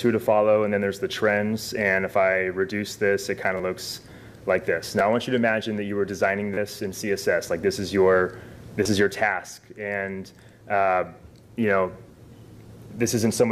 who to follow, and then there's the trends, and if I reduce this, it kind of looks like this. Now I want you to imagine that you were designing this in CSS, like this is your, this is your task, and uh, you know, this isn't so